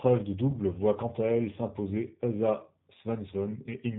de double voit quant à elle s'imposer Åsa Svensson et